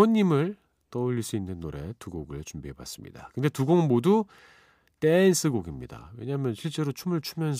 부모님을 떠올릴 수 있는 노래 두 곡을 준비해 봤습니다. 근데 두 곡 모두 댄스 곡입니다. 왜냐하면 실제로 춤을 추면서